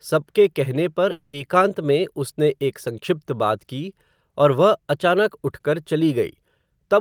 सबके कहने पर, एकांत में उसने, एक संक्षिप्त बात की, और वह, अचानक उठ कर चली गई, तब